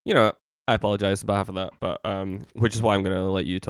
you know, I apologize on behalf of that, but um which is why I'm going to let you